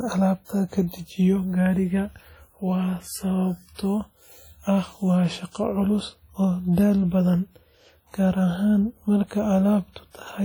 alaabta ka dejiyo gaariga waa sababtoo ah waa shaqo culus oo daal badan, gaar ahaan marka alaabtu tahay